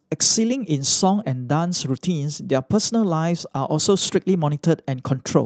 excelling in song and dance routines their personal lives are also strictly monitored and controlled